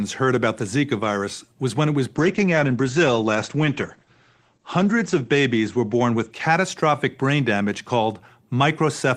heard about the Zika virus was when it was breaking out in Brazil last winter. Hundreds of babies were born with catastrophic brain damage called microcephaly.